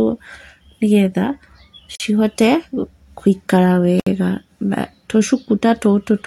nĩgetha cihote, gũikara wega, na tũcuku ta tũtũ